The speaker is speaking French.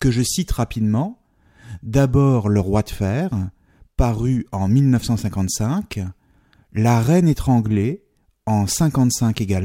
que je cite rapidement. D'abord Le Roi de Fer, paru en 1955, La Reine étranglée, en 55